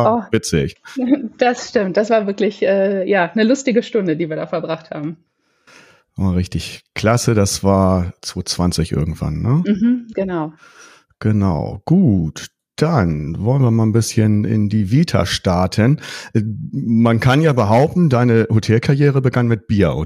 war oh, witzig. Das stimmt. Das war wirklich äh, ja, eine lustige Stunde, die wir da verbracht haben. Oh, richtig klasse. Das war 2020 irgendwann, ne? Mhm, genau. Genau, gut. Dann wollen wir mal ein bisschen in die Vita starten. Man kann ja behaupten, deine Hotelkarriere begann mit Bier,